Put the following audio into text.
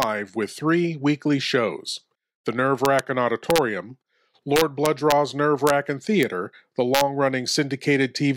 alive with three weekly shows The Nerve Racking Auditorium, Lord Blood-Rah's Nerve Racking Theater, the long running syndicated TV